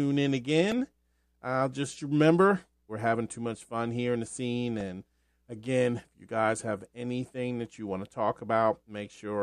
in again. I'll uh, just remember we're having too much fun here in the scene, and again, if you guys have anything that you want to talk about, make sure